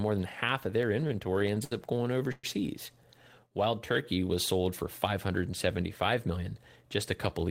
more than half of their inventory ends up going overseas. Wild Turkey was sold for 575 million just a couple of